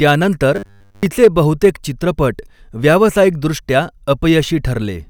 त्यानंतर, तिचे बहुतेक चित्रपट व्यावसायिकदृष्ट्या अपयशी ठरले.